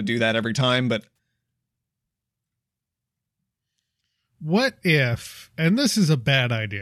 do that every time, but. What if, and this is a bad idea,